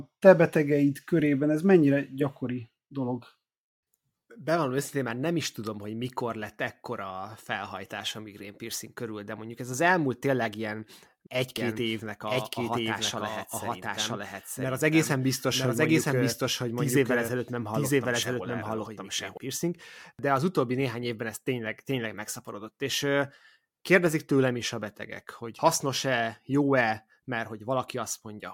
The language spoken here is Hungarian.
te betegeid körében ez mennyire gyakori dolog? Bevallom őszintén, már nem is tudom, hogy mikor lett ekkora felhajtás a migrén piercing körül, de mondjuk ez az elmúlt tényleg ilyen egy-két évnek a, a hatása lehet szerintem, mert az egészen biztos, hogy mondjuk tíz évvel ezelőtt nem hallottam sehol erről, hogy migrén piercing, de az utóbbi néhány évben ez tényleg, tényleg megszaporodott, és Kérdezik tőlem is a betegek, hogy hasznos-e, jó-e, mert hogy valaki azt mondja,